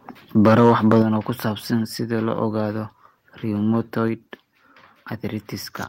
Baro wax badan oo ku saabsan sida loo ogaado rheumatoid arthritis-ka.